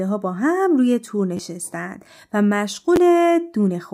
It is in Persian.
ها با هم روی تور نشستند و مشغول دونه